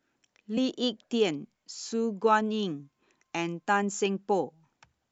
Lee Ek Tieng Su Guaning and Tan Seng Poh